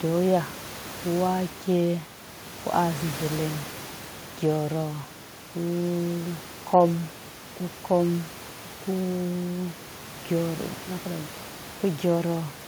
doya ku wake ku ass zelleng ku gyioro ku kom ku ko kuu na fada ku gyioro